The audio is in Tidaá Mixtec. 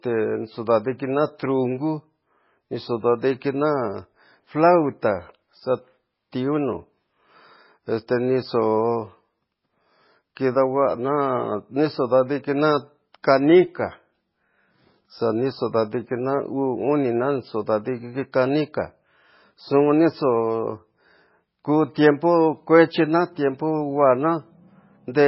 nixo dad’kina kungu, nixu da’dikina /k/ata xa tiuni este nixo kida wasana, nixu dad’kina kanika, xa nixu dad’kina vu, uni, nixu dad’kina kanika, nxu nixo ku tiempo kuetyi na, tiempo wa'ana